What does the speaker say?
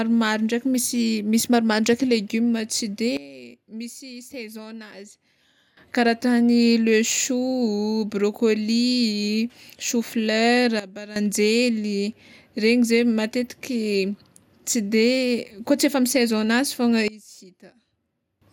maromaro ndraiky, misy misy maromaro ndraiky legioma tsy de misy saison-nazy kara tany le chou, broccoli, chou fleur, baranjely regny zegny matetiky tsy de koa tsy efa amy saison-nazy fôgna izy hita.